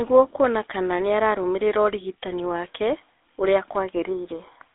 nĩguo kuona kana nĩ ararũmĩrĩra ũrigitani wake ũrĩa kwgĩrĩire,